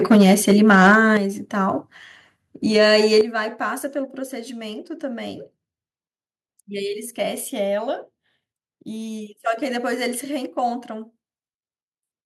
reconhece ele mais e tal. E aí ele vai e passa pelo procedimento também, e aí ele esquece ela, e só que aí depois eles se reencontram.